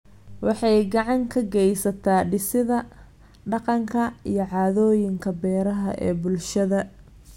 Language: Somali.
Waxay gacan ka geysataa dhisidda dhaqanka iyo caadooyinka beeraha ee bulshada.